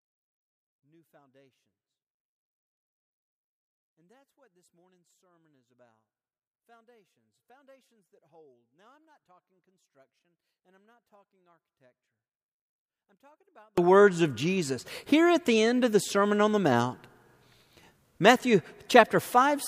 knew foundations. And that's what this morning's sermon is about. Foundations, foundations that hold. Now, I'm not talking construction and I'm not talking architecture. I'm talking about the words of Jesus. Here at the end of the Sermon on the Mount, Matthew chapter 5,